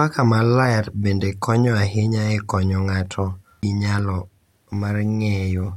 mbaka maler bende konyo ahinya e konyo ng’ato gi nyalo mar ng’eyo